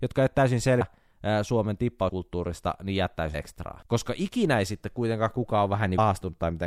jotka ei täysin selvillä, Suomen tippauskulttuurista, niin jättäisi ekstraa. Koska ikinä ei sitten kuitenkaan kukaan ole vähän niin pahastunut tai mitenkään,